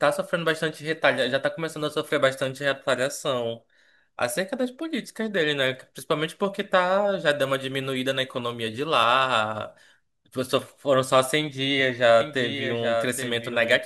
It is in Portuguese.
tá sofrendo bastante retalha, já tá começando a sofrer bastante retaliação acerca das políticas dele, né? Principalmente porque tá, já deu uma diminuída na economia de lá. Só- Foram só 100 dias, já teve um crescimento